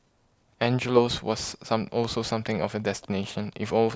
Angelo's was some also something of a destination if of